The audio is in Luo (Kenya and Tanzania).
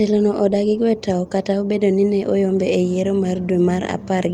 Jatelono odagi gwe tawo kata obedo ni ne oyombe e yiero ma dwe mar apar